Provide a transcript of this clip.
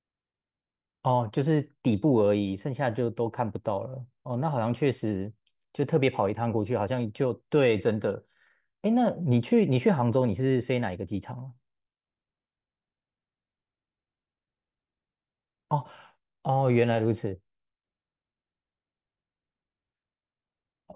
哦，就是底部而已，剩下就都看不到了。哦，那好像确实就特别跑一趟过去，好像就对，真的。诶，那你去你去杭州，你是飞哪一个机场啊哦哦，原来如此。